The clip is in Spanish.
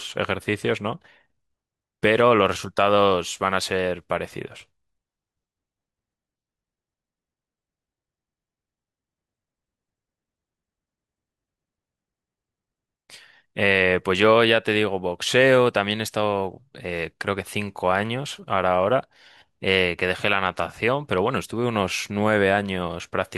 los ejercicios, ¿no? Pero los resultados van a ser parecidos. Eh, pues yo ya te digo, boxeo, también he estado eh, creo que cinco años ahora ahora, eh, que dejé la natación, pero bueno, estuve unos nueve años